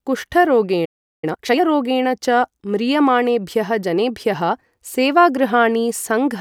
कुष्ठरोगेण, क्षयरोगेण च म्रियमाणेभ्यः जनेभ्यः सेवागृहाणि सङ्घः